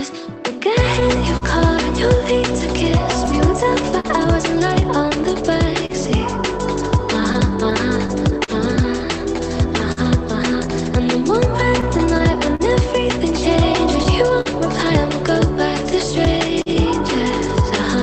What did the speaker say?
Like I hit your car and you leave to kiss me, we'll talk for hours and nights.